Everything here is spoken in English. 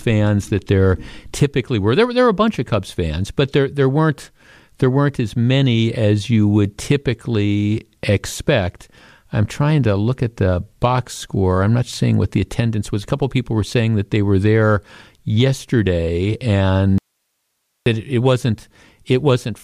fans that there typically were. There were there were a bunch of Cubs fans, but there there weren't there weren't as many as you would typically expect. I'm trying to look at the box score. I'm not seeing what the attendance was. A couple people were saying that they were there yesterday, and that it wasn't it wasn't